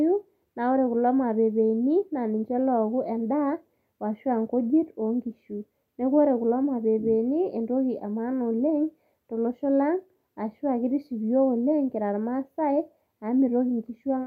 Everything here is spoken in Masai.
naa ore kulo mapepeeni naa ninche looku endaa ashu aa nkujit oonkishu neeku ore kulo mapepeeni entoki emaana oleng' tolosho lang' ashu aa kitiship iyiook oleng' kira irmaasai amu mitoki nkishuang'